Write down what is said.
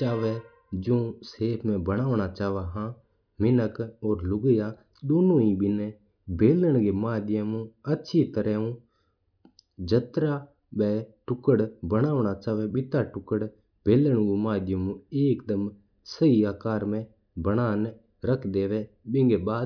चवा बू शेप देई सका हा। मिणक और लुगाई दोनों हे बिना बेलन वास्ता कम्म लिया